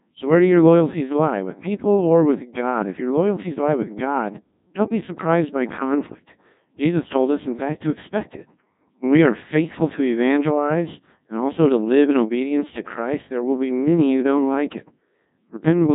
So, where do your loyalties lie, with people or with God? If your loyalties lie with God, don't be surprised by conflict. Jesus told us, in fact, to expect it. When we are faithful to evangelize and also to live in obedience to Christ, there will be many who don't like it. Repent and